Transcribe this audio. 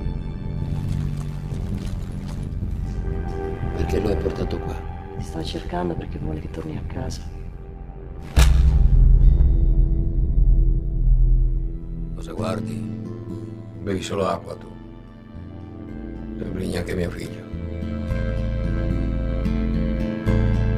Perché lo hai portato qua? Mi sta cercando perché vuole che torni a casa. Cosa guardi? Bevi solo acqua tu. Sembri anche mio figlio.